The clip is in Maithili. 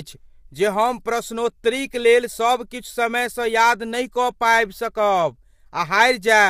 जे हम प्रश्नोत्तरीक लेल सब किछु समयसँ याद नहि कऽ पाबि सकब आ हारि